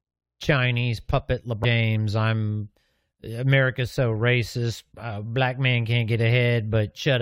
Chinese puppet LeBron James. I'm America's so racist. Uh, black man can't get ahead, but shut